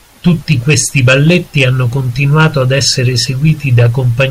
Tutti questi balletti hanno continuato ad essere eseguiti da compagnie